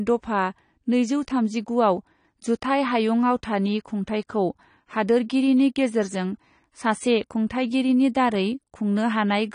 दफा नैजौ थामजिगुआव जुथाइ हायुं आवथानि खुंथायखौ हादोरगिरिनि गेजेरजों सासे खुंथाइगिरिनि दारै खुंनो हानाय